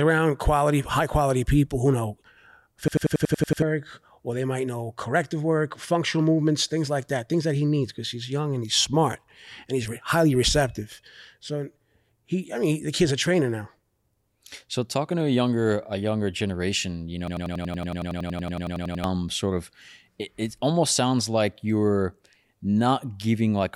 around quality, high quality people who know physical work, or they might know corrective work, functional movements, things like that, things that he needs because he's young and he's smart and he's re- highly receptive. So he, I mean, the kid's a trainer now. So talking to a younger a younger generation, you know, some sort of, it, it almost sounds like you're not giving like